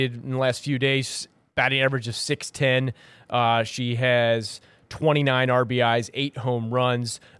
in the last few days. Batting average of six ten. Uh, she has. 29 RBIs, eight home runs.